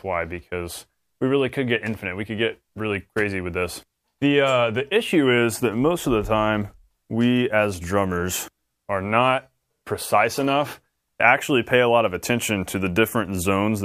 why, because we really could get infinite. We could get really crazy with this. The, uh, the issue is that most of the time, we as drummers are not precise enough to actually pay a lot of attention to the different zones